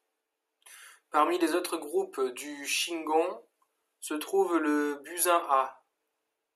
Parmi les autres groupes du Shingon se trouve le Buzan-ha.